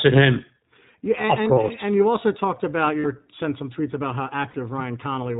with him yeah, and, and, and, you also talked about you sent some tweets about how active Ryan Connelly